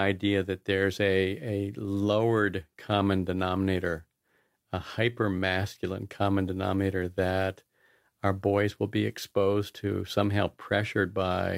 idea that there's a, a lowered common denominator, a hyper masculine common denominator that our boys will be exposed to, somehow pressured by,